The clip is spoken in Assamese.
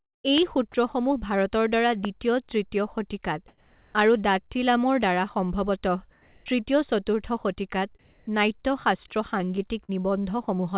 এই সূত্ৰসমূহ ভাৰতৰ দ্বাৰা দ্বিতীয় তৃতীয় শতিকাত আৰু দাত্তিলামৰ দ্বাৰা সম্ভৱতঃ তৃতীয় চতুৰ্থ শতিকাত নাট্য শাস্ত্ৰ সাংগীতিক নিবন্ধসমূহত